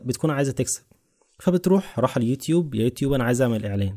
بتكون عايزه تكسب فبتروح راح اليوتيوب يا يوتيوب انا عايز اعمل اعلان